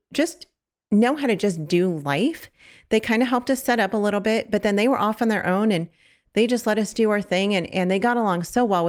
just know how to just do life. They kind of helped us set up a little bit, but then they were off on their own and they just let us do our thing and, and they got along so well